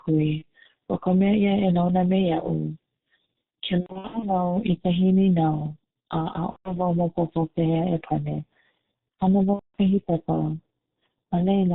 kukui o ka mea e launa me iaʻu, ke loaʻa wau i kahi ninau a ʻaʻole wau maopopo pehea e pane hana wau kahi pepa alaila